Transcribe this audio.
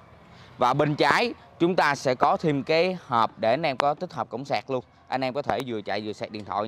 và bên trái chúng ta sẽ có thêm cái hộp để anh em có tích hợp cổng sạc luôn anh em có thể vừa chạy vừa sạc điện thoại